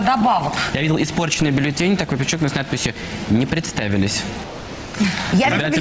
добавок. Я видел испорченный бюллетень, такой печок с надписью «Не представились». Я вижу бюллетень,